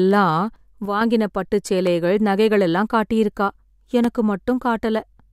வாங்கின பட்டுச் சேலைகள், நகைகள் எல்லாம் காட்டியிருக்கா... எனக்கு மட்டும் காட்டல...